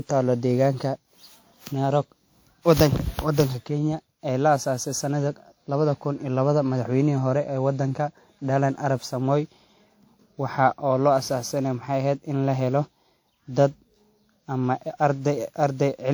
weynaha hore ayaa fure in la helo ardeey